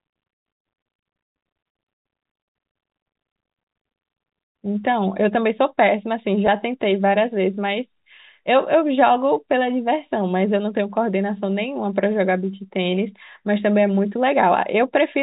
Então, eu também sou péssima, assim, já tentei várias vezes, mas eu, eu jogo pela diversão, mas eu não tenho coordenação nenhuma para jogar beach tênis, mas também é muito legal. Ah, Eu prefiro